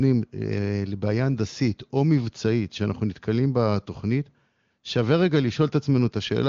נותנים לבעיה הנדסית או מבצעית שאנחנו נתקלים בתוכנית, שווה רגע לשאול את עצמנו את השאלה